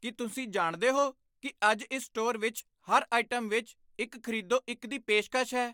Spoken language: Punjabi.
ਕੀ ਤੁਸੀਂ ਜਾਣਦੇ ਹੋ ਕਿ ਅੱਜ ਇਸ ਸਟੋਰ ਵਿੱਚ ਹਰ ਆਈਟਮ ਵਿੱਚ ਇੱਕ ਖ਼ਰੀਦੋ ਇੱਕ ਦੀ ਪੇਸ਼ਕਸ਼ ਹੈ?